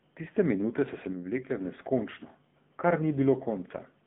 Tiste minute so se mi vlekle v neskončno, kar ni bilo konca.